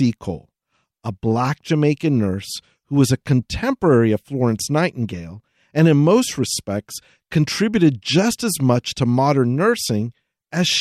Seacole, a black Jamaican nurse who was a contemporary of Florence Nightingale and in most respects contributed just as much to modern nursing as